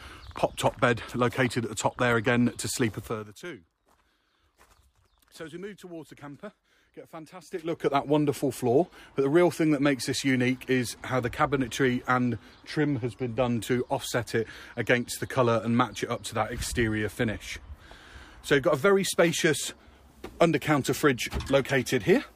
pop top bed located at the top there again to sleep a further two. So as we move towards the camper, get a fantastic look at that wonderful floor. But the real thing that makes this unique is how the cabinetry and trim has been done to offset it against the colour and match it up to that exterior finish. So you've got a very spacious under counter fridge located here.